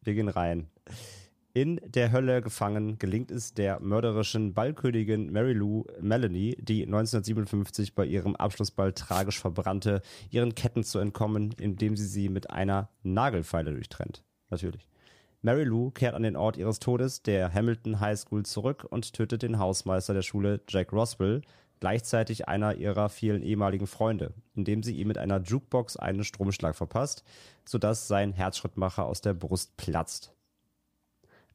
wir gehen rein. In der Hölle gefangen gelingt es der mörderischen Ballkönigin Mary Lou Melanie, die 1957 bei ihrem Abschlussball tragisch verbrannte, ihren Ketten zu entkommen, indem sie sie mit einer Nagelfeile durchtrennt. Natürlich. Mary Lou kehrt an den Ort ihres Todes, der Hamilton High School, zurück und tötet den Hausmeister der Schule, Jack Roswell, gleichzeitig einer ihrer vielen ehemaligen Freunde, indem sie ihm mit einer Jukebox einen Stromschlag verpasst, sodass sein Herzschrittmacher aus der Brust platzt